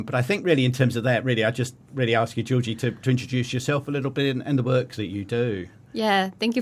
but I think really in terms of that, really, I just really ask you, Georgi, to, to introduce yourself a little bit and, and the work that you do. Yeah, thank you